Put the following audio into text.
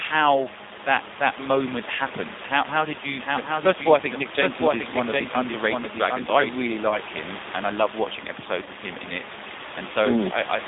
how that that moment happened. How how did you, you know, first of all I think Nick Jenkins is one of the underrated dragons. I really like him and I love watching episodes with him in it. And so I, I,